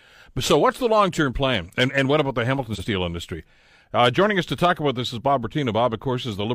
But so, what's the long term plan, and and what about the Hamilton steel industry? Uh, joining us to talk about this is Bob Bratina. Bob, of course, is the